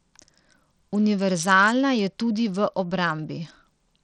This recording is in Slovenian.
Univerzalna je tudi v obrambi.